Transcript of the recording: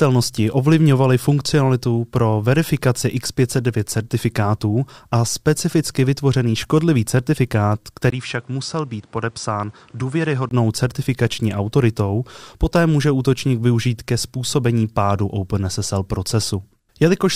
zranitelnosti ovlivňovaly funkcionalitu pro verifikaci X509 certifikátů a specificky vytvořený škodlivý certifikát, který však musel být podepsán důvěryhodnou certifikační autoritou, poté může útočník využít ke způsobení pádu OpenSSL procesu. Jelikož